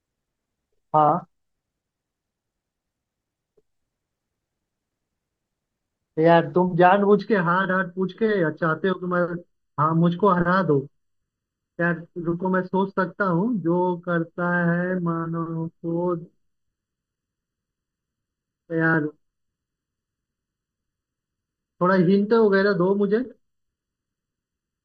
हाँ यार तुम जानबूझ के हार्ड हार्ड पूछ के चाहते हो कि मैं हाँ मुझको हरा दो यार रुको मैं सोच सकता हूँ जो करता है मानो तो यार थोड़ा हिंट वगैरह दो मुझे